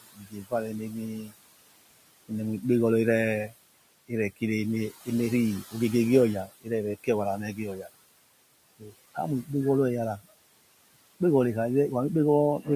igie evare rue enikpeghoro ekira eme rogiegie yioya egere rikpar kpmeh gioya amieikpegoro weyara enekora